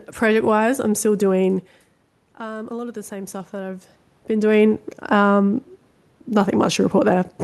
project wise, I'm still doing um, a lot of the same stuff that I've been doing. Um, nothing much to report there.